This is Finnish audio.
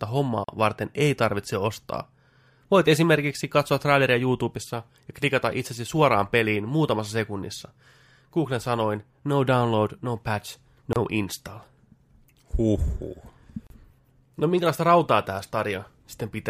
hommaa varten ei tarvitse ostaa. Voit esimerkiksi katsoa traileria YouTubessa ja klikata itsesi suoraan peliin muutamassa sekunnissa. Googlen sanoin, no download, no patch – no install. Huhhuh. No minkälaista rautaa tämä Stadia sitten pitää